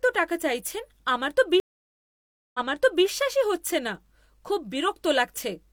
টাকা চাইছেন আমার তো বিশ্বাসই হচ্ছে না! খুব বিরক্ত লাগছে।